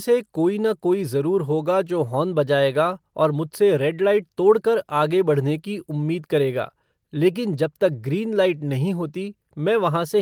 से कोई न कोई ज़रूर होगा जो हॉर्न बजाएगा और मुझसे रेड लाइट तोड़ कर आगे बढऩे की उम्मीद करेगा लेकिन जब तक ग्रीन लाइट नहीं होती, मैं वहां से